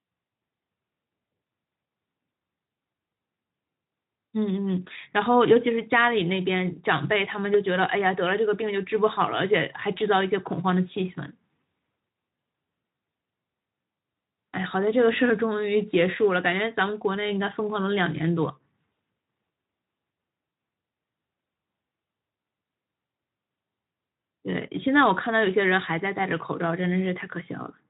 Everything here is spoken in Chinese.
嗯嗯，然后尤其是家里那边长辈，他们就觉得，哎呀，得了这个病就治不好了，而且还制造一些恐慌的气氛。哎，好在这个事儿终于结束了，感觉咱们国内应该疯狂了两年多。对，现在我看到有些人还在戴着口罩，真的是太可笑了。